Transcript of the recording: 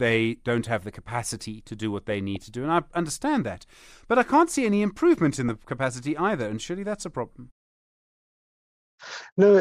they don't have the capacity to do what they need to do, and I understand that, but I can't see any improvement in the capacity either, and surely that's a problem. No,